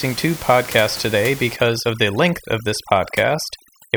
two podcasts today because of the length of this podcast. It